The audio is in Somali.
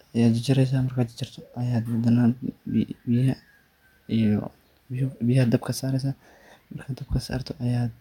ayad jajaresa ,marki jajarto ayaa hadana biyaha dabka saresa ,markad badka sarto ayaad